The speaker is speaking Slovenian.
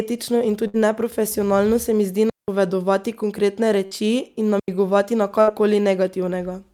neetično in tudi neprofesionalno se mi zdi napovedovati konkretne reči in namigovati na kar koli negativnega.